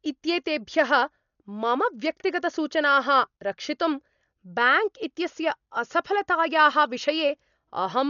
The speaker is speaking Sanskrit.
इत्येतेभ्यः मम व्यक्तिगतसूचनाः रक्षितुं ब्याङ्क् इत्यस्य असफलतायाः विषये अहं